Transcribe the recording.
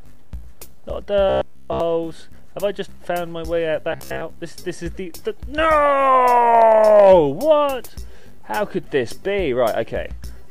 lot of dirt, lot of holes. Have I just found my way out back out? This this is the, the no. What? How could this be? Right. Okay.